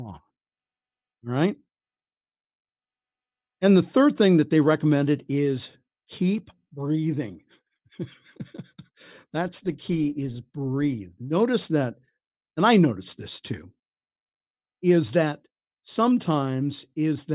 wrong. All right. And the third thing that they recommended is keep breathing. That's the key is breathe. Notice that, and I noticed this too, is that sometimes is